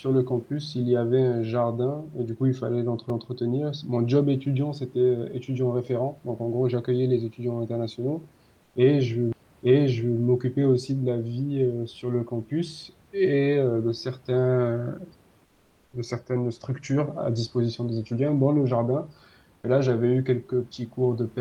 sur le campus, il y avait un jardin et du coup, il fallait l'entretenir. Mon job étudiant, c'était euh, étudiant référent. Donc, en gros, j'accueillais les étudiants internationaux et je m'occupais aussi de la vie euh, sur le campus et euh, de certains de certaines structures à disposition des étudiants dans le jardin. Et là, j'avais eu quelques petits cours de